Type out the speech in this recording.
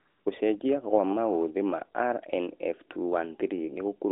Gũcenjia gwa maũthĩ ma RNF213